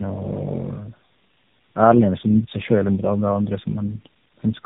og ærlig, med som mot seg sjøl og mot alle andre som man ønsker